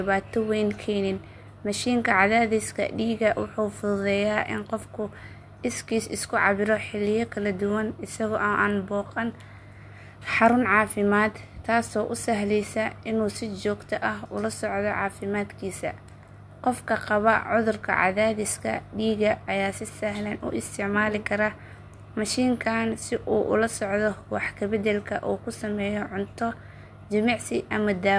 dhibaato weyn keenin. Mashiinka cadaadiska dhiigga wuxuu fududeeyaa in qofku iskiis isu cabbiro xilliyo kala duwan isagoo aan booqan xarun caafimaad taasoo u sahleysa inuu si joogto ah ula socdo caafimaadkiisa. Qofka qaba cudurka cadaadiska dhiigga ayaa si sahlan u isticmaali kara mashiinkan si uu ula socdo wax ka beddelka uu ku sameeyo cunto, jimicsi ama dawo.